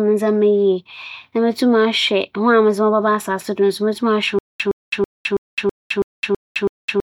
tsentsen